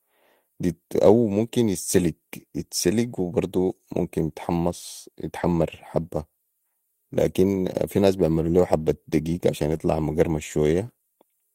او ممكن يتسلق وبرضو ممكن يتحمص ويتحمر حبه لكن في ناس بعملو ليهو حبه دقيق عشان يطلع مقرمش شويه